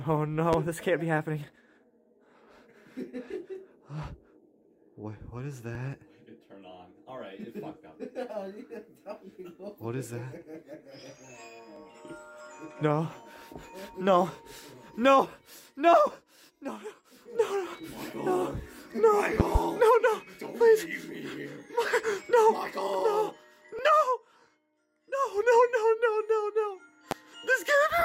no, no, this can't be happening. what, what is that? It turned on. Alright, it fucked up. Oh, what is that? No, no, no, no, no, no, no, no, no, no, no, no, no, no, no, no, Michael!